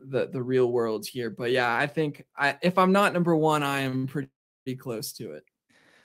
the the real world here but yeah i think i if i'm not number one i am pretty close to it